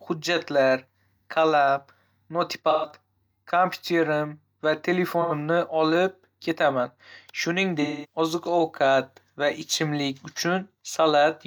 hujjatlar, qalam, notepad, kompyuterim va telefonimni olib ketaman. Shuningdek, oziq-ovqat va ichimlik uchun salat